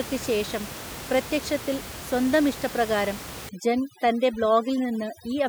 ശേഷം, പ്രത്യക്ഷത്തിൽ സ്വന്തം ഇഷ്ടപ്രകാരം, ജെൻ തന്‍റെ ബ്ലോഗിൽ നിന്ന് ഈ